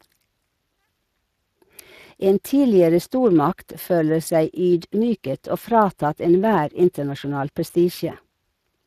En tidligere stormakt føler seg ydmyket og fratatt enhver internasjonal prestisje.